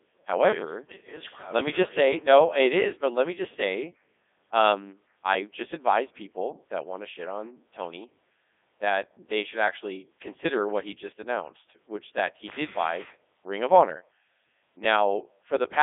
however, it is, it is crowded. Let me just now, say, yeah. no, it is, but let me just say, um, I just advise people that want to shit on Tony that they should actually consider what he just announced, which that he did buy Ring of Honor. Now, for the